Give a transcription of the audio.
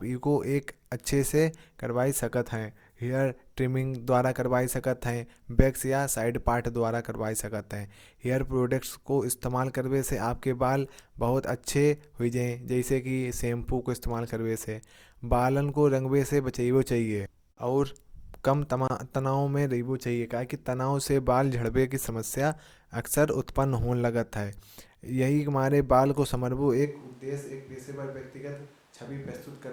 इगो एक अच्छे से करवायी सकत हैं। हेयर ट्रिमिंग द्वारा करवायी सकत हैं बेक या साइड पार्ट द्वारा करवायी सकत है। हेयर प्रोडक्ट्स को इस्तेमाल करव से आपके बाल बहुत अच्छी हुई है। जैसे कि शैंपू को इस्तेमाल करव से बालन को रंगवे से चाहिए और कम तनाव में रीबू चाहिए। क्या है कि तनाव से बाल झड़पन की समस्या अक्सर उत्पन्न होने लगत है। यही हमारे बाल को समर्पण एक उद्देश्य एक पेशेवर व्यक्तिगत छवि प्रस्तुत कर